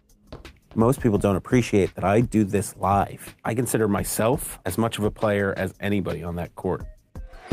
Most people don't appreciate that I do this live. I consider myself as much of a player as anybody on that court.